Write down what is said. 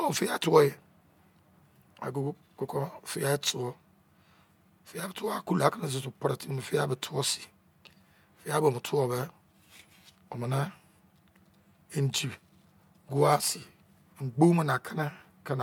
oh fiai tuwu e koko fiai tuwu diai tuwu akula timi fiai bo tuwu sin fiai bo me tuwu me omene indi bua si ingbo mene na ke ne na